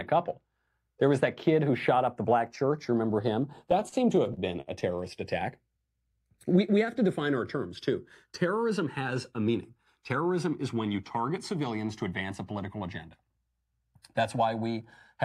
a couple. There was that kid who shot up the black church, remember him? That seemed to have been a terrorist attack. We, we have to define our terms, too. Terrorism has a meaning. Terrorism is when you target civilians to advance a political agenda. That's why we